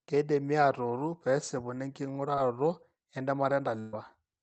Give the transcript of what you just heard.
Keidimi aatuutu peesipuni enking'uraroto entemata entalipa.